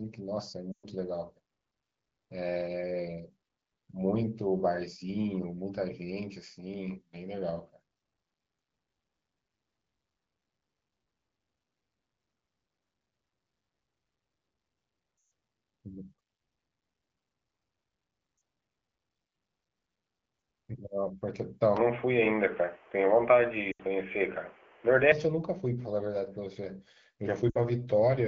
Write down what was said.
que, nossa, é muito legal, cara. Muito barzinho, muita gente, assim, bem legal, cara. Ah, Porto- Então, não fui ainda, cara. Tenho vontade conhecer, cara. Nordeste eu nunca fui, pra falar a verdade pra você. Eu já fui pra Vitória